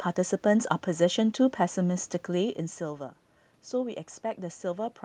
participants are positioned too pessimistically in silver so we expect the silver price